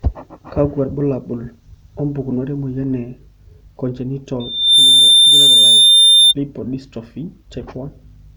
kakwa ilbulabul opukunoto emoyian e Congenital generalized lipodystrophy type 1?